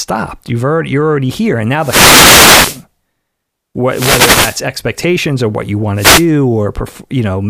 stopped. You've already you're already here, and now the clock is ticking. Wh- whether that's expectations or what you want to do, or you know,